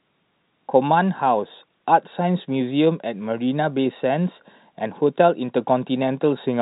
Command House ArtScience Museum at Marina Bay Sands and Hotel Intercontinental